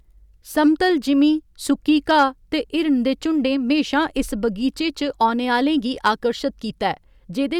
समतल जिमीं, सुक्की घाऽ ते हिरन दे झुंडें म्हेशां इस बगीचे च औने आह्‌लें गी आकर्शत कीता ऐ, जेह्‌दे